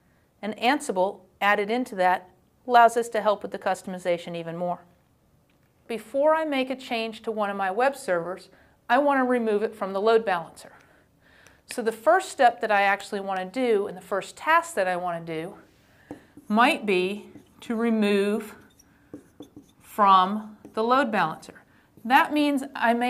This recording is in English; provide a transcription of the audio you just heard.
and Ansible added into that allows us to help with the customization even more. Before I make a change to one of my web servers, I want to remove it from the load balancer. So the first step that I actually want to do and the first task that I want to do might be to remove from the load balancer. That means I may